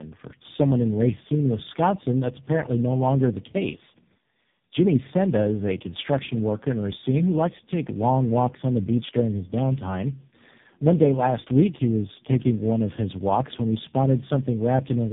and for someone in Racine, Wisconsin, that's apparently no longer the case. Jimmy Senda is a construction worker in Racine who likes to take long walks on the beach during his downtime. One day last week, he was taking one of his walks when he spotted something wrapped in